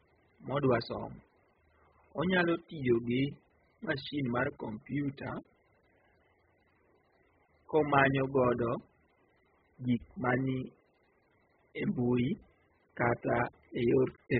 modwa somo. Onyalo tiyo gi masin mar kompyuta komanyo godo gik mani e mbui kata e yor